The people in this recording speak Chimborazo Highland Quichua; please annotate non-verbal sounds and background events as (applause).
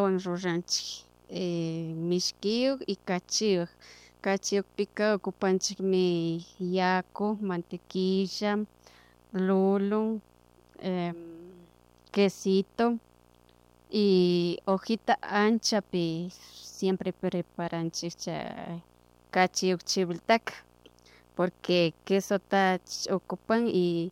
ruranchik (hesitation) mishkiyuk y kachiyuk, kachiwakpika ocopanchikmi yaku, mantequilla, lulun, (hesitation) quesito y hojita anchapi siempre pareparanchik chay cachiyuk chiwiltaka porque quesota ocupan y